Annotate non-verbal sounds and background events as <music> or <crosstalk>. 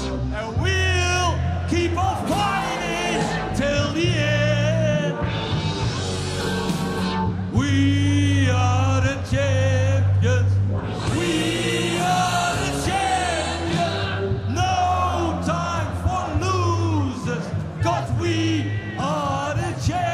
<laughs> <laughs>